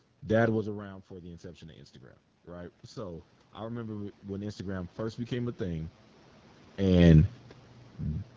dad was around for the inception of Instagram, right? So I remember when Instagram first became a thing and